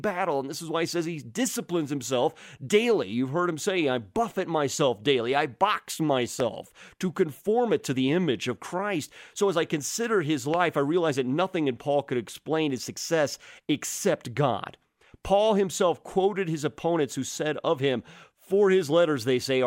battle, and this is why he says he disciplines himself daily. You've heard him say, I buffet myself daily, I box myself to conform it to the image of Christ. So as I consider his life, I realize that nothing in Paul could explain his success except God. Paul himself quoted his opponents who said of him, for his letters, they say,